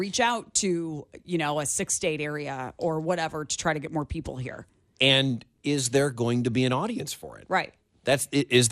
reach out to, you know, a six state area or whatever to try to get more people here? And is there going to be an audience for it? Right. That's is